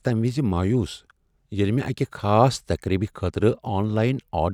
تَمِہ وِز مایوس ییٚلِہ مےٚ اَکِہ خاص تقرِیبِہ خٲطرٕ آن لایِن